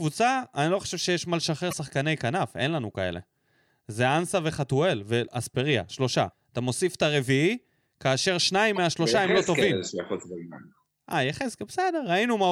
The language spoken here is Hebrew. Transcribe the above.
בקבוצה, אני לא חושב שיש מה לשחרר שחקני כנף, אין לנו כאלה. זה אנסה וחתואל ואספריה, שלושה. אתה מוסיף את הרביעי, כאשר שניים מהשלושה הם לא טובים. אה, יחזקאל, בסדר, ראינו מה